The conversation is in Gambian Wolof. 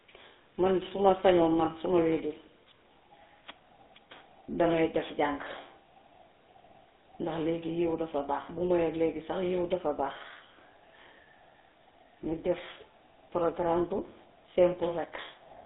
man su ma sañoon moom su ma wéedee damay def jàng ndax léegi yiw dafa baax. Bu moo yor léegi sax yiw dafa baax. Ñu def programme bu simple rekk,